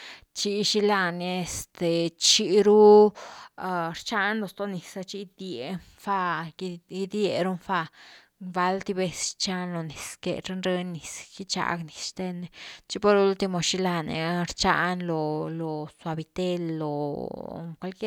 chi xila ni este chiru rchani lo sto niz za chi gidieni fá, gidieruni fá val’ti vez chani lo niz, reni-reni niz gichag niz zten ni chi por ultimo xila ni rchani lo-lo suavitel lo cualquier